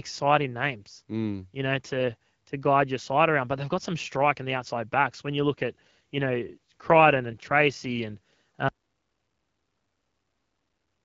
exciting names, mm. you know, to to guide your side around, but they've got some strike in the outside backs. When you look at, you know, Crichton and Tracey and um,